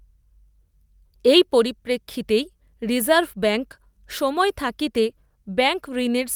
এই পরিপ্রেক্ষিতেই reserve bank, সময় থাকিতে ব্যাঙ্কঋণের